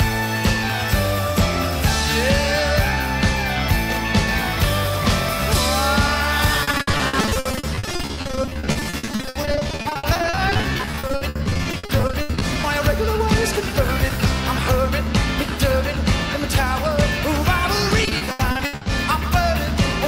is converted. I'm Hermit, McDermitt, in the tower of rivalry. The vine, I'm burning